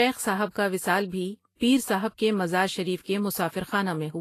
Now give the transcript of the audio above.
شیخ صاحب کا وصال بھی پیر صاحب کے مزار شریف کے مسافر خانہ میں